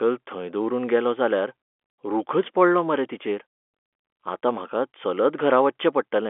थंय दवरून गेलों जाल्यार रूखच पडलो मरे तिचेर, आतां म्हाका चलत घरा वच्चें पडटलें.